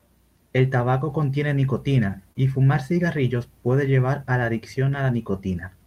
El tabaco contiene nicotina y fumar cigarrillos puede llevar a la adicción a nicotina.